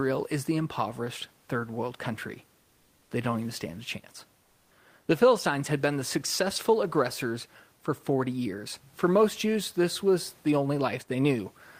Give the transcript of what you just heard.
is the impoverished third world country. They don't even stand a chance. The Philistines had been the successful aggressors for 40 years. For most Jews, this was the only life they knew